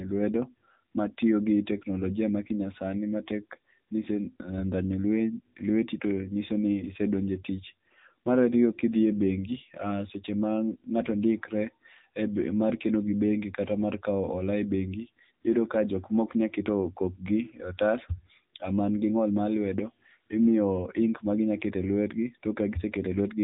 lwedo matiyo gi teknolojia ma kinyasani manyiso ni ka isendhanyo lweti to nyiso ni isedonjo e tich. Mar ariyo ka idhi e bengi seche ma ng'ato ndikre e mar keno gi bengi kata mar kawo hola e bengi iyudo ka jok maok nyal keto kokgi e otas, man gi ng'ol mar lwedo imiyo ink maginyalo keto e lwetgi, ka giseketo ink